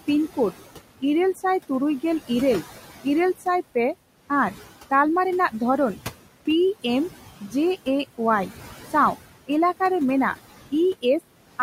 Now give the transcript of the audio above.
pin code ᱤᱨᱟᱹᱞ ᱥᱟᱭ ᱛᱩᱨᱩᱭᱜᱮᱞ ᱤᱨᱟᱹᱞ ,ᱤᱨᱟᱹᱞ ᱥᱟᱭ ᱯᱮ ᱟᱨ ᱛᱟᱞᱢᱟ ᱨᱮᱱᱟᱜ ᱫᱷᱚᱨᱚᱱ ᱯᱤᱮᱢᱡᱮᱮᱣᱟᱭ ᱥᱟᱣ ᱮᱞᱟᱠᱟᱨᱮ ᱢᱮᱱᱟᱜ ᱮ ᱮᱥ